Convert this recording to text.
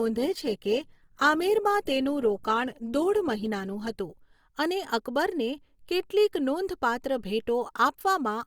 નોંધે છે કે આમેરમાં તેનું રોકાણ દોઢ મહિનાનું હતું અને અકબરને કેટલીક નોંધપાત્ર ભેટો આપવામાં